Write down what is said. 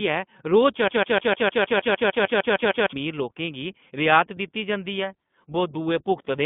रोह् चढ़दा मीर लोकें गी रिऐत दित्ती जंदी ऐ बो दुए भुगतदे